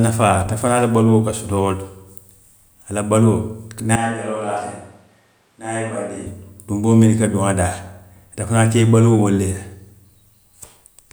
nafaa ate fanaa la baluo ka soto wo le to, a la baluo, niŋ a ye jaloo laa teŋ, niŋ a ye i bandii, tunboolu miŋ ka duŋ a daa, ate fanaa ka i baluu wolu le la.